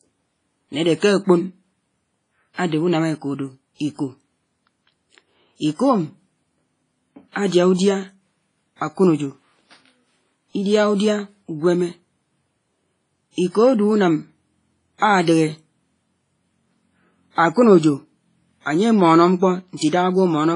ne ade ke kpan ade unám ekode ikoh, ikoh adia udiá akọnejo, idaha udiá uñwomé. Ikoh ade unám Adele akọnejo anye amọnọ ñkpọ ntidaha agwọ amọmọké